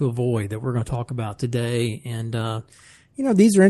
avoid that we're going to talk about today. And, uh, you know, these are